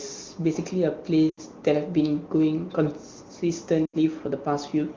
is basically a place that I've been growing consistently for the past few